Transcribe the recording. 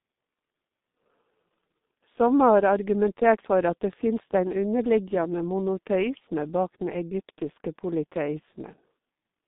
Somme har argumentert for at det finst ein underliggjande monoteisme bak den egyptiske polyteismen.